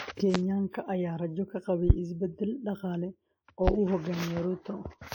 Kenyaanka ayaa rajo ka qabay isbedel dhaqaale oo uu hogaamiyo Ruto.